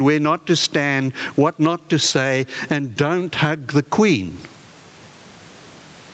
where not to stand, what not to say, and don't hug the Queen.